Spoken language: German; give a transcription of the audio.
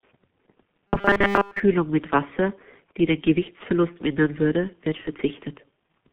Auf eine Abkühlung mit Wasser, die den Gewichtsverlust mindern würde, wird verzichtet.